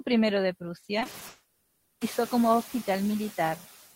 I de Prusia utilizó como hospital militar.